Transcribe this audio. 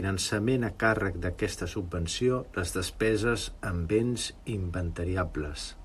finançament a càrrec d'aquesta subvenció les despeses en béns inventariables.